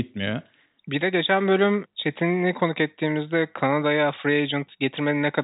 bitmiyor. Bir de geçen bölüm Çetin'i konuk ettiğimizde Kanada'ya free agent getirmenin ne